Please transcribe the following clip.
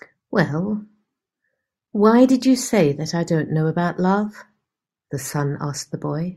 "Well, why did you say that I don't know about love?" the sun asked the boy.